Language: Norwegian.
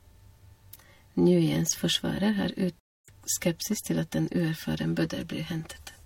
Nguyens forsvarer har uttrykt skepsis til at en uerfaren bøddel blir hentet.